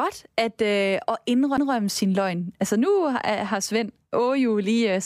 godt at, øh, at indrømme sin løgn? Altså nu har Svend Aage jo lige øh,